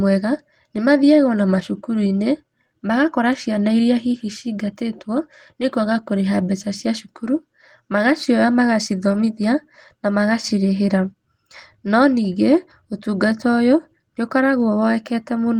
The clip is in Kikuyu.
mwega, nĩmathiaga ona macukuru-inĩ, magakora ciana iria cingatĩtwo nĩkwaga kũrĩha mbeca cia cukuru, magacioya magacithomithia na magacirĩhĩra. No ningĩ, ũtungata ũyũ ũkoragwo woekete mũno